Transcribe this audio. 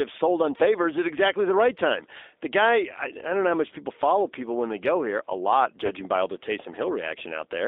have sold on favors at exactly the right time. The guy, I, I don't know how much people follow people when they go here. A lot, judging by all the Taysom Hill reaction out there.